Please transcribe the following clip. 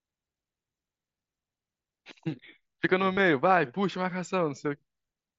Fica no meio, vai, puxa, marcação, não sei o